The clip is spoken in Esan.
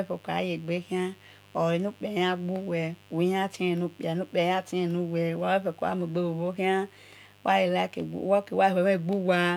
enokpia yan gha gbu weh wi-ya bihen ne no kpia wa feco gha muegbe bho- bho khi wa-fe co gha hue mhon gbu-wa